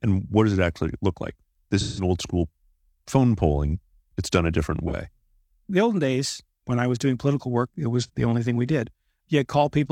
and what does it actually look like? This old school phone polling, it's done a different way. The olden days, when I was doing political work, it was the only thing we did. You call people